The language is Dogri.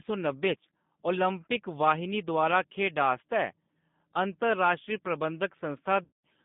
सौ नब्बै च ओलंपिक वाहिनी द्वारा खेढा आस्तै अंतर-राश्ट्री प्रबंधक संस्था